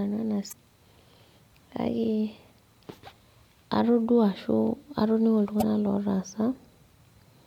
nanu enasiai, kake, atodua ashu atoningo iltunganak lotaasa